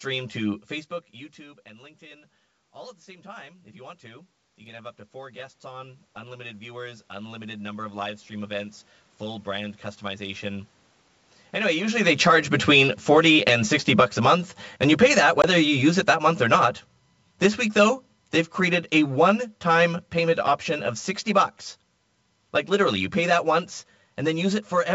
stream to Facebook, YouTube, and LinkedIn all at the same time if you want to. You can have up to four guests on, unlimited viewers, unlimited number of live stream events, full brand customization. Anyway, usually they charge between 40 and 60 bucks a month, and you pay that whether you use it that month or not. This week, though, they've created a one-time payment option of 60 bucks. Like literally, you pay that once and then use it forever.